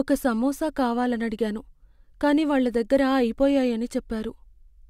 ఒక సమోసా కావాలనడిగాను, కానీ వాళ్ళ దగ్గర అయిపోయాయని చెప్పారు.